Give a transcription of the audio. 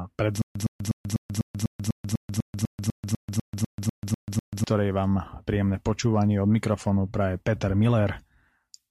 predznamenáva, ktorej vám príjemné počúvanie od mikrofónu praje Peter Miller –